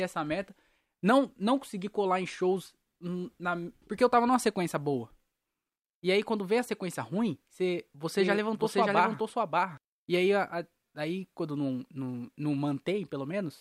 essa meta, não não consegui colar em shows na, porque eu tava numa sequência boa. E aí quando vem a sequência ruim, você, você já levantou sua barra. E aí a, a aí quando não, não, não mantém, pelo menos,